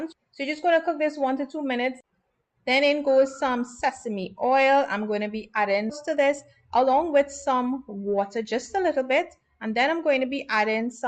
So you're just going to cook this one to two minutes. Then in goes some sesame oil. I'm going to be adding to this along with some water just a little bit. And then I'm going to be adding some